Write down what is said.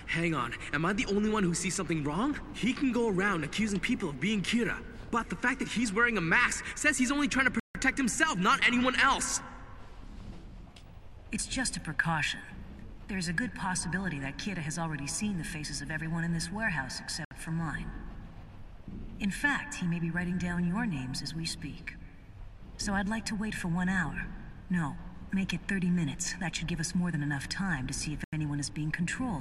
Hang on, am I the only one who sees something wrong? He can go around accusing people of being Kira, but the fact that he's wearing a mask says he's only trying to protect himself, not anyone else. It's just a precaution. There's a good possibility that Kira has already seen the faces of everyone in this warehouse except for mine. In fact, he may be writing down your names as we speak. So I'd like to wait for one hour. No, make it 30 minutes. That should give us more than enough time to see if anyone is being controlled